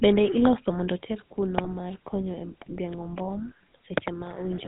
Bende iloso mondo oter kuno mar konyo e geng`o mbom seche ma owinjore